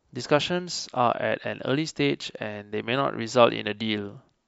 discussions are at an early stage and they may not result in a deal